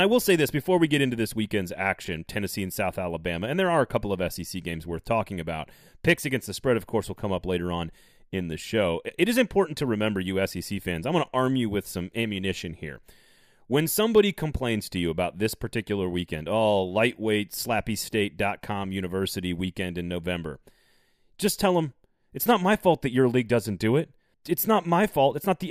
I will say this before we get into this weekend's action Tennessee and South Alabama, and there are a couple of SEC games worth talking about. Picks against the spread, of course, will come up later on in the show. It is important to remember, you SEC fans, I'm going to arm you with some ammunition here. When somebody complains to you about this particular weekend, oh, lightweight slappystate.com university weekend in November, just tell them it's not my fault that your league doesn't do it. It's not my fault. It's not the